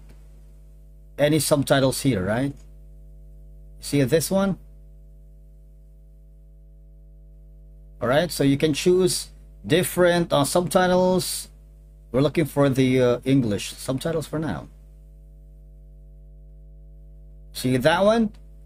any subtitles here, right? See this one? All right, so you can choose different uh, subtitles. We're looking for the uh, English subtitles for now. See that one?